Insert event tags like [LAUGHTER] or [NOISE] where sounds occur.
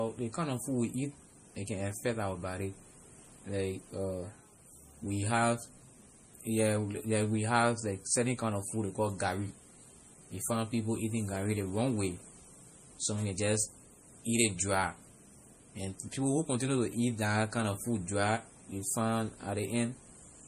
ley kind na food we eat a can affect our body like [HESITATION] we have yeah like we have like certain kind na food ley call gari you find people eating gari ley wrong way some can just eat it dry and people who continue to eat la kind na food dry you will find at the end